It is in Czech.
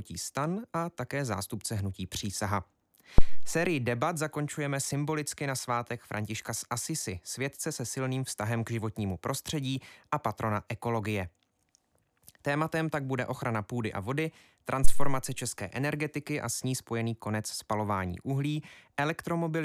Stan a také zástupce hnutí Přísaha. Sérii debat zakončujeme symbolicky na svátek Františka z Asisi, svědce se silným vztahem k životnímu prostředí a patrona ekologie. Tématem tak bude ochrana půdy a vody, transformace české energetiky a s ní spojený konec spalování uhlí, elektromobilita